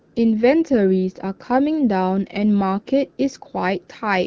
inventories are coming down and market is quite tight